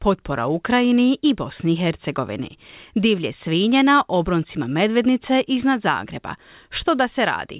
potpora Ukrajini i Bosni i Hercegovini. Divlje svinje na obroncima medvednice iznad Zagreba. Što da se radi?